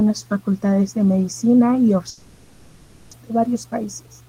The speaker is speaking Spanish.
en las facultades de medicina y de varios países.